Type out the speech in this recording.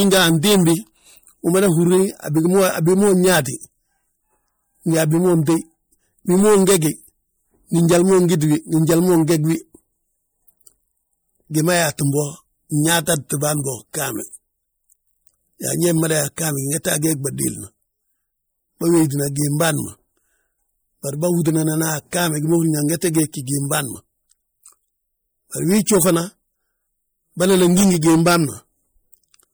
ntinga antimbi, umada húri a bigi ma, a bigi ma unyaati, ngi a bi ma untéy. Wi ma ungegi, ngi njali ma ungiti wi, ngi njali ma ungeg wi. Gi ma yaati bo nyaatati bâan bo ghaame. Yaa ñe mada yaa ghaame ngette a gee bâdéelna. Bâwéetina giin bân ma, bari bhútina a ghaame, gi ma húrin yaa ngette gee gí giin bâa ma. Bari wii jjoo fana bânan gí ngi gii bâan ma.